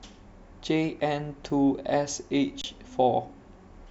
J N two S H four